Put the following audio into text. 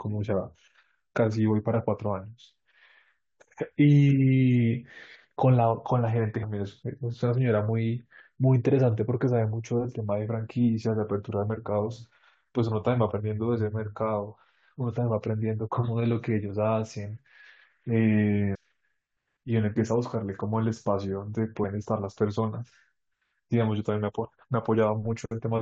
como ya casi voy para cuatro años. Y con la, con la gerente también es, es una señora muy, muy interesante porque sabe mucho del tema de franquicias, de apertura de mercados, pues uno también va aprendiendo de ese mercado, uno también va aprendiendo como de lo que ellos hacen, eh, y uno empieza a buscarle como el espacio donde pueden estar las personas. Digamos, yo también me, apo- me he apoyado mucho en temas